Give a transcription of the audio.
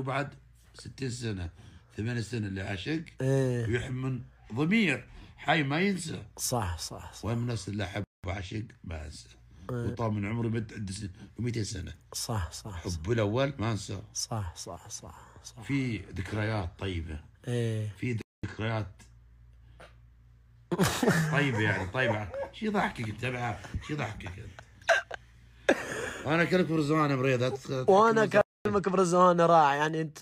بعد 60 سنه 80 سنه اللي عاشق ايه ويحب من ضمير حي ما ينسى صح صح, صح. ومن الناس اللي احب وعشق ما انسى ايه وطال من عمري 200 سنه صح صح حبه الاول ما انسى صح صح صح صح في ذكريات طيبه ايه في ذكريات طيبه يعني طيبه شي ضحكك انت شي ضحكك انت انا كلك زمان مريض وانا كان فيلمك برزهانه رائع يعني انت